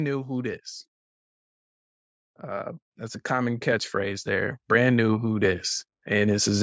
New Who This? Uh, that's a common catchphrase there. Brand New Who This? And it's